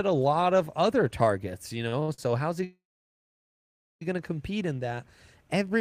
a lot of other targets, you know? So how's he going to compete in that? Everyone